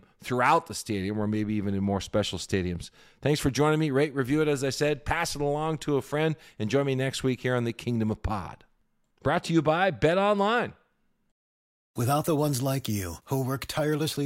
throughout the stadium, or maybe even in more special stadiums. Thanks for joining me. Rate, review it, as I said, pass it along to a friend, and join me next week here on the Kingdom of Pod. Brought to you by Bet Online. Without the ones like you, who work tirelessly